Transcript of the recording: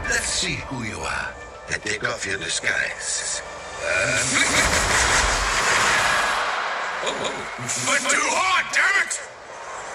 Let's see who you are and take off your disguise. And flick! Oh, you flick too hard, damn it!